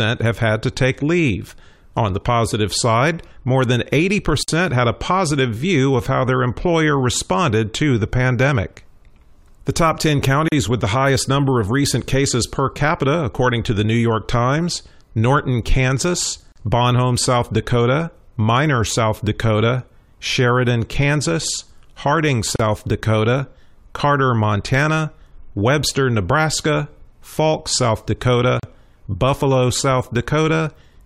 have had to take leave. On the positive side, more than 80% had a positive view of how their employer responded to the pandemic. The top 10 counties with the highest number of recent cases per capita, according to the New York Times Norton, Kansas, Bonhomme, South Dakota, Miner, South Dakota, Sheridan, Kansas, Harding, South Dakota, Carter, Montana, Webster, Nebraska, Faulk, South Dakota, Buffalo, South Dakota,